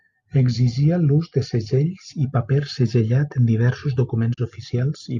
Exigia l'ús de segells i paper segellat en diversos documents oficials